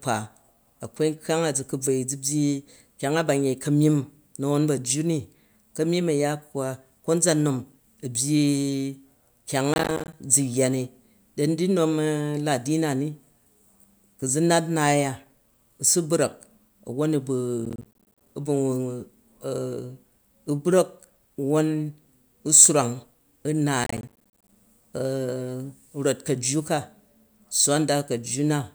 kpan akwai nkkang zu̱ byyi kyang a ba n ka̱myim nawon ba̱jju ni. Ka̱mi uya koa, kon zan nnom byyi kyang a zu̱ yya ni, da̱ mi du̱ nom ladi na mi, ku̱ zu̱ nat naai a, u su̱ brạlli wwon u̱ bra̱k wwon swrang u̱ naai rot tssa n daa kajji na, rot kajjuka